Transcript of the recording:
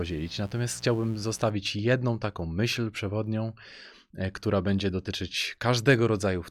podzielić. Natomiast chciałbym zostawić jedną taką myśl przewodnią, E, która będzie dotyczyć każdego rodzaju